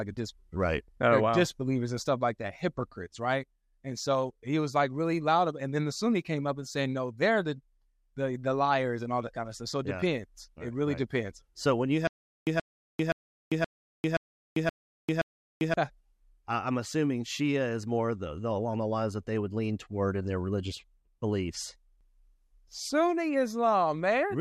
like a disbeliever. Right. Oh, they're wow. disbelievers and stuff like that. Hypocrites, right? And so he was like really loud. And then the Sunni came up and said, no, they're the the the liars and all that kind of stuff. So it yeah. depends. Right, it really right. depends. So when you have I'm assuming Shia is more the, the along the lines that they would lean toward in their religious beliefs. Sunni Islam, man.